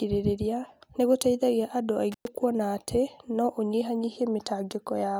ũkirĩrĩria nĩ gũteithagia andũ aingĩ kuona atĩ no ũnyihanyihie mĩtangĩko yao.